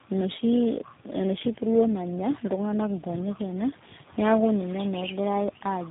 enoshi puruo nanya iltung'anak inkonyek ena, neeku ninye naa egirai